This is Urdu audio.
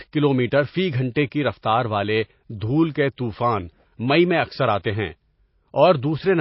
کلومیٹر فی گھنٹہ کی رفتار والے دھول کے طوفان مئی میں اکثر آتے ہیں اور دوسرے